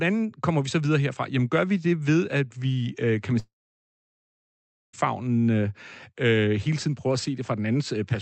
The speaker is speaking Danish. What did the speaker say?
hvordan kommer vi så videre herfra? Jamen gør vi det ved, at vi, øh, kan man omfavnende øh, hele tiden prøver at se det fra den andens øh,